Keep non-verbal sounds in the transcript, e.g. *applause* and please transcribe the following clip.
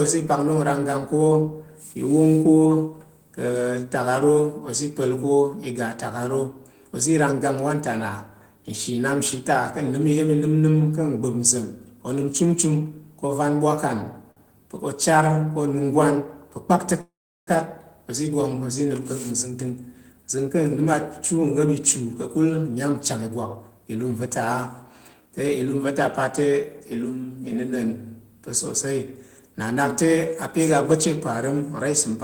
oza̱ pak nok nra nganggang ko i wa n ko *hesitation* ka̱tak aro oza̱ pal ko iga ata ka̱ ro oza̱ ra ngga nwanta na nshi nnap nshi ta ka̱ nəm iya̱m təm nəm ka̱ nban nzhi onəm chumchum ko ovan bwakan ko chen ko onungwan pa̱ kpaktəkat oza̱ gwang oza̱ nəm ka̱ na zəng nzəng ka̱ nəm achu wop ichu ka̱kul nyam nchang ìgwak ka̱ lum va̱ta- a te ilum vata pate ilum izəng pa̱ sosai na nak te a pye pye ga gbapchi aparəm nra isəm